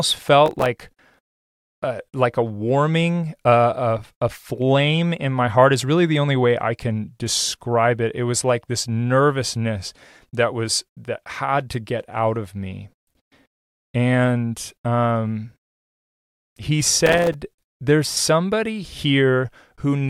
felt like uh, like a warming, uh, a, a flame in my heart is really the only way I can describe it. It was like this nervousness that was that had to get out of me, and um, he said, "There's somebody here who